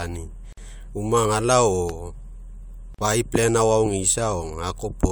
Uma agalao o, fai agao aogeisa o, gakoa